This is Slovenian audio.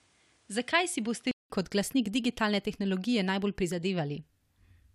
Za kaj si boste vi kot glasnik digitalne tehnologije najbolj prizadevali?